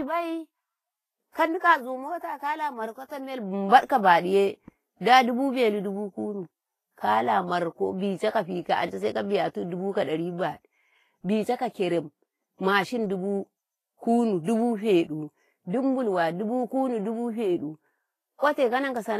dibibai kaika azu mota kala markata mil mbad ka baduye da dubu belu dubu kunu, kala marko bocai ka fika anca sai kabaru dubu ka dari baɗu, bicei ka kirim mashin dubu kunu. dubu fedu, dinbulwa dubu kunu dubu feɗu, ote kananka